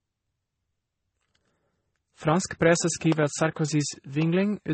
Fransk presse skriver at Sarkozys vingling